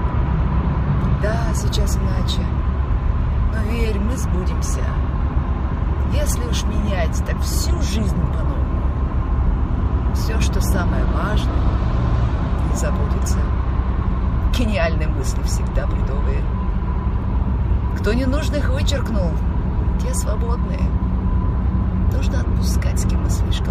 Да, сейчас иначе. Но верь, мы сбудемся. Если уж менять, так всю жизнь по-новому. Все, что самое важное, не забудется. Гениальные мысли всегда бредовые. Кто ненужных вычеркнул, те свободные. Нужно отпускать, с кем мы слишком